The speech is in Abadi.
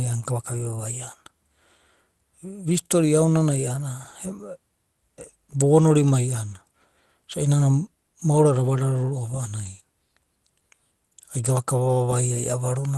a’anana gavaka vi vavaia. Vi story aonanai a’anana vo’onori. Mai a’anana, isai nana maora da ava rarova a’anai, gavaka vavaia iavaruna,